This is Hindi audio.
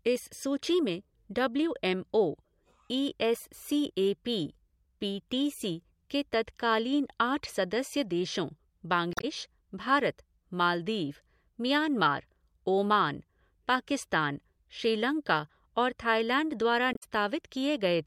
इस सूची में W M O, E S C A P, P T C के तत्कालीन आठ सदस्य देशों बांग्लादेश, भारत, मालदीव, म्यांमार, ओमान, पाकिस्तान, श्रीलंका और थाईलैंड द्वारा प्रस्तावित किए गए